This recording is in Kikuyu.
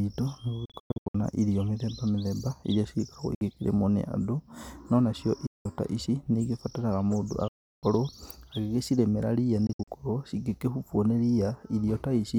itũ, nĩgũgĩkoragwo na irio mĩthemba, mĩthemba, iria cigĩkoragwo igĩkĩrĩmwo nĩ andũ. No nacio ta ici, nĩigĩbataraga mũndũ agagĩkorwo agĩgĩcirĩmĩra ria nĩ gũkorwo, cingĩkĩhubwo nĩ ria, irio ta ici,